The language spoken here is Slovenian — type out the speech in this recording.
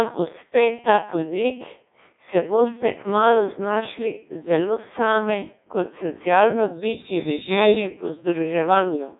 uspe ta podvig, se boste kmalu znašli zelo sami in kot socialno bitje v želji po združevanju.